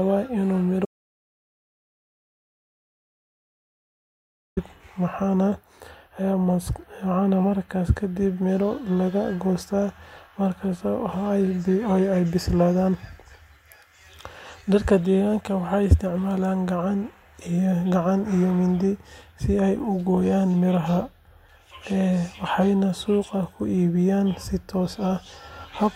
inuu miro waxaana markaas kadib miro laga goostaa mar kasta oo ay bislaadaan. Dadka deegaanka waxay isticmaalaan gacan iyo mindi si ay u gooyaan miraha, waxayna suuqa ku iibiyaan si toos ah.